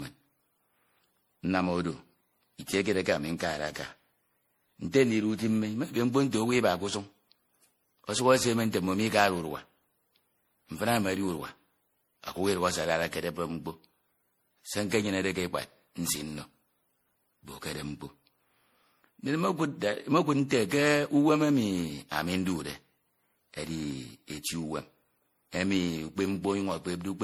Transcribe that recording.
min. Nnam oro itie kied eke ami nkanka. Nke ndide utim mi, mmebe mkpo nte owu iba kusu ọsuk oseme nte mmimo ikude urua mfin emi edi uma ọkuk idiokhọ se adoide edep mkpo se nke nyene ke ekpad nsi nno bo ke dip mkpo mmokud nte ke uwem emi ami ndude edi eti uwem emi ukpe mkpo ọnyin ekpepde ukpep